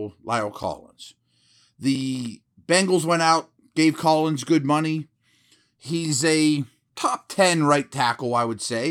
La'el Collins. The Bengals went out, gave Collins good money. He's a top 10 right tackle, I would say,